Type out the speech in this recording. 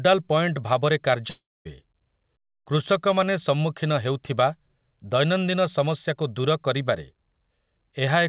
Nodal point ଭାବରେ କାର୍ଯ୍ୟ । କୃଷକମାନେ ସମ୍ମୁଖୀନ ହେଉଥିବା ଦୈନନ୍ଦିନ ସମସ୍ୟାକୁ ଦୂର କରିବାରେ ଏହା